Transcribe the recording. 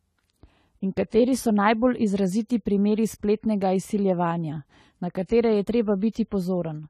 In kateri so najbolj izraziti primeri spletnega izsiljevanja, na katere je treba biti pozoren?